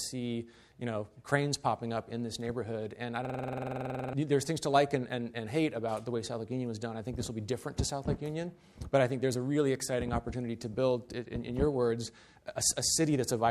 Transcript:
see you know, cranes popping up in this neighborhood. And I there's things to like and, and, and hate about the way South Lake Union was done. I think this will be different to South Lake Union, but I think there's a really exciting opportunity to build, in, in your words, a, a, city that's a